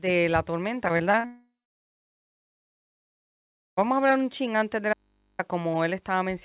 de la tormenta, ¿verdad? vamos a hablar un ching antes de la como él estaba